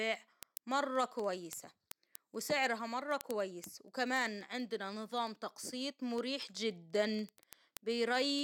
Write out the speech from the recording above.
للبيع مرة كويسة، وسعرها مرة كويس، وكمان عندنا نظام تقسيط مريح جدا بيريحك